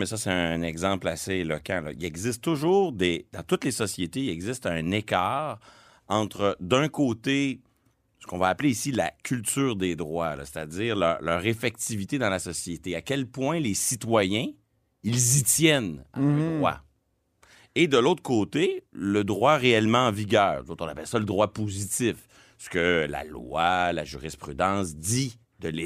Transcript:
mais ça, c'est un exemple assez éloquent. Il existe toujours des... Dans toutes les sociétés, il existe un écart entre, d'un côté, ce qu'on va appeler ici la culture des droits, c'est-à-dire leur, effectivité dans la société, à quel point les citoyens, ils y tiennent un mhm. droit. Et de l'autre côté, le droit réellement en vigueur, on appelle ça le droit positif, ce que la loi, la jurisprudence dit de